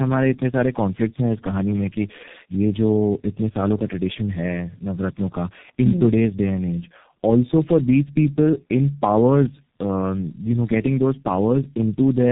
हमारे इतने सारे कॉन्फ्लिक्ट्स हैं इस कहानी में कि ये जो इतने सालों का ट्रेडिशन है नवरत्नों का in today's day and as also for these people in powers you know getting those powers in to